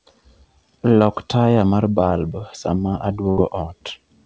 Lok taya mar balb sama aduogo ot.